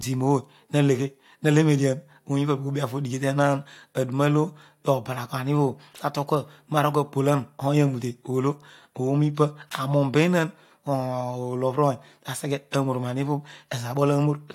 obho kedio enaan abel okaraph aar oroutedio teboom